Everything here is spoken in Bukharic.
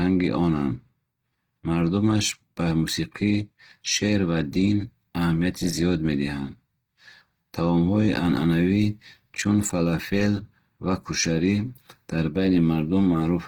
фарҳанги онанд. Мардумаш ба мусиқӣ, шеър ва дин аҳамияти зиёд медиҳанд. Таомҳои анъанавӣ, чун фалафел ва кушари, дар байни мардум маъруфанд.